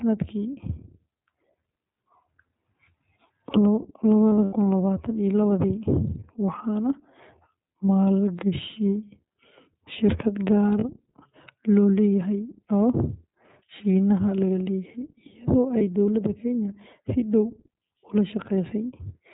sannadkii lawadha kun lawatan iyo lawadhii waxaana maalgashay shirkad gaar loo leeyahay oo Shiinaha laga leeyahay, iyadoo ay Dowladda Kenya si dhow ula shaqeysay.